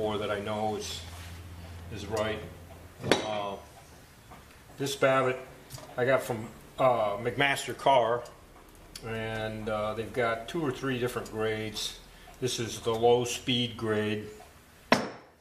that I know is, is right. Uh, this Babbitt I got from uh, McMaster-Carr, and uh, they've got two or three different grades. This is the low speed grade,